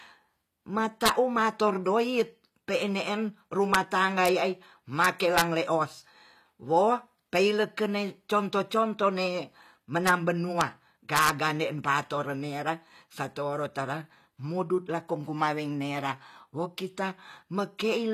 mata umator doit pe ene'en rumah tangga yai make lang le os wo peilekenet contoh-contoh ne menang benua gagane patorennera satoro tara mudut lakomaweng nerah wo kita meke